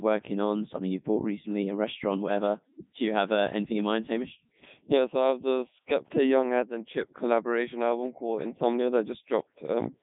working on, something you've bought recently, a restaurant, whatever. Do you have uh, anything in mind, Hamish? Yeah, so I have the Skepta Young Adz and Chip collaboration album called Insomnia that just dropped um,